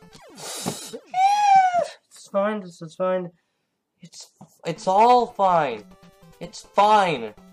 it's fine, it's fine. It's, it's all fine. It's fine.